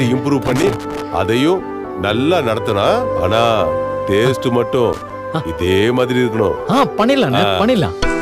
improve பண்ணி அதையும் நல்லா நடத்தினா ஆனா டேஸ்ட் மட்டும் இதே மாதிரி இருக்கணும் பண்ணிடலாம் பண்ணிடலாம்